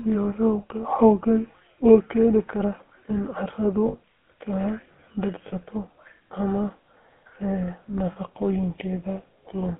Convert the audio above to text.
iyo roobka xooggan oo keeni kara in carradu kala daadsanto ama nafaqooyinkeeda lunto.